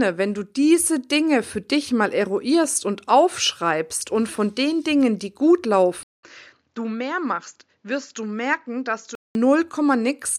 wenn du diese Dinge für dich mal eruierst und aufschreibst und von den Dingen, die gut laufen, du mehr machst, wirst du merken, dass du in 0, nix